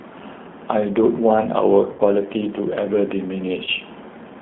I don't want our quality to ever diminish